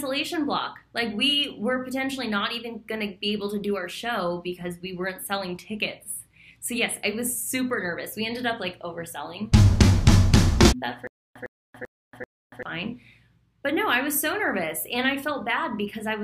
cancellation block. Like we were potentially not even going to be able to do our show because we weren't selling tickets. So yes, I was super nervous. We ended up like overselling that first fine. But no, I was so nervous and I felt bad because I